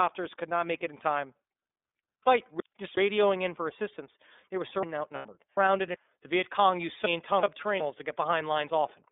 helicopters could not make it in time. Despite radioing in for assistance, they were surrounded and outnumbered. The Viet Cong used subterranean tunnels to get behind lines often,